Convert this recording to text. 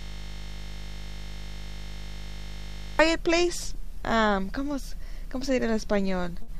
Quiet Place, Ah, ¿cómo, es- cómo se dirá en español?